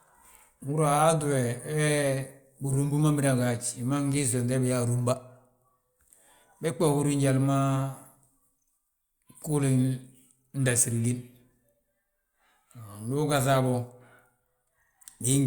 uhúri yaa a waati we, hee birúbi ma mida gaaj, hi ma ngiisi hi ma biyaa arúmba. Bég bà húri njali ma gguulin ndasir gíni, mbon ndu ugaŧa a go, bingi